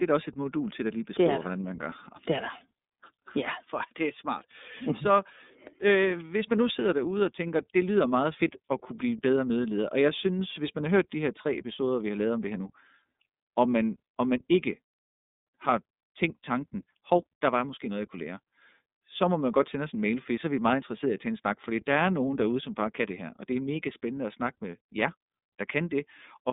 det er også et modul til, der lige beskriver, der. hvordan man gør. Det er der. Ja. For det er smart. Mm-hmm. Så øh, hvis man nu sidder derude og tænker, det lyder meget fedt at kunne blive bedre mødeleder, og jeg synes, hvis man har hørt de her tre episoder, vi har lavet om det her nu, og man, og man ikke har tænkt tanken, hov, der var måske noget, jeg kunne lære, så må man godt sende os en mail, for så er vi meget interesserede i at tage en snak, fordi der er nogen derude, som bare kan det her, og det er mega spændende at snakke med jer der kan det, og